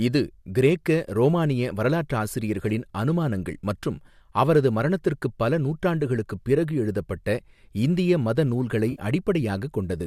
இது கிரேக்க, ரோமானிய வரலாற்றாசிரியர்களின் அனுமானங்கள் மற்றும் அவரது மரணத்திற்குப் பல நூற்றாண்டுகளுக்குப் பிறகு எழுதப்பட்ட இந்திய மத நூல்களை அடிப்படையாகக் கொண்டது.